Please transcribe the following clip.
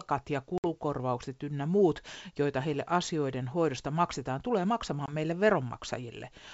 ja kulukorvaukset ynnä muut, joita heille asioiden hoidosta maksetaan, tulee maksamaan meille veronmaksajille?